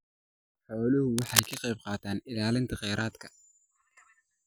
Xooluhu waxay ka qaybqaataan ilaalinta kheyraadka.